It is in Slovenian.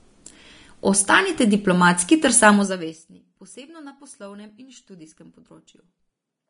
Ostanite diplomatski ter samozavestni, posebno na poslovnem in študijskem področju.